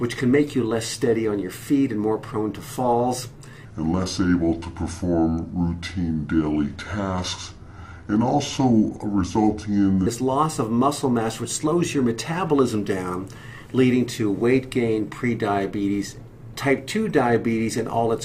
which can make you less steady on your feet and more prone to falls, and less able to perform routine daily tasks, and also resulting in this loss of muscle mass, which slows your metabolism down, leading to weight gain, prediabetes, type 2 diabetes and all its